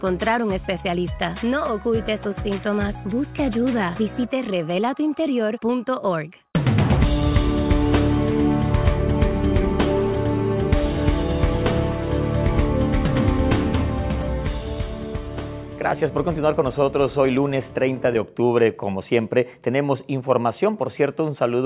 encontrar un especialista. No oculte esos síntomas, busque ayuda, visite revelatuinterior.org. Gracias por continuar con nosotros. Hoy lunes 30 de octubre, como siempre, tenemos información. Por cierto, un saludo